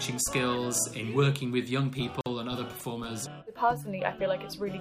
skills, in working with young people and other performers. Personally, I feel like it's really